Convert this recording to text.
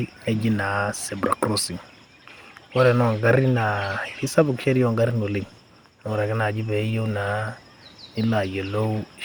naji naa cs zebra crossing cs ore enongarin neji naa kesapuk sheria ongarin oleng amu ore nai peji naa pilayiolou